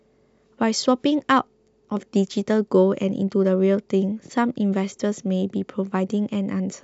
by swapping out of digital gold and into the real thing some investors may be providing an answer